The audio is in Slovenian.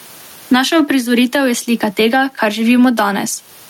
Naša uprizoritev je slika tega, kar živimo danes.